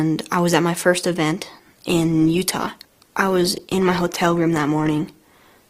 I was at my first event in Utah. I was in my hotel room that morning,